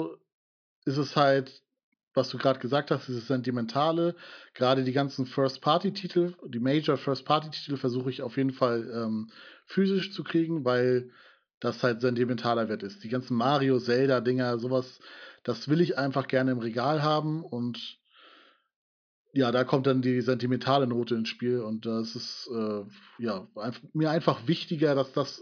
ist es halt, was du gerade gesagt hast, dieses Sentimentale. Gerade die ganzen First-Party-Titel, die Major First-Party-Titel versuche ich auf jeden Fall ähm, physisch zu kriegen, weil das halt sentimentaler Wert ist. Die ganzen Mario, Zelda-Dinger, sowas, das will ich einfach gerne im Regal haben und ja, da kommt dann die sentimentale Note ins Spiel und das ist äh, ja einf mir einfach wichtiger, dass das